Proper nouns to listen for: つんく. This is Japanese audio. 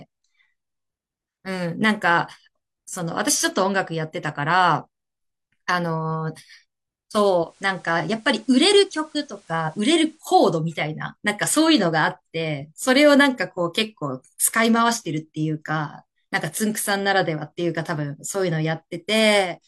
うん、なんか、その、私ちょっと音楽やってたから、あのそう、なんか、やっぱり売れる曲とか、売れるコードみたいな、なんかそういうのがあって、それをなんかこう結構使い回してるっていうか、なんかつんくさんならではっていうか多分そういうのやってて、